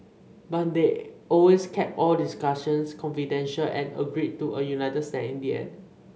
but they always kept all discussions confidential and agreed to a united stand in the end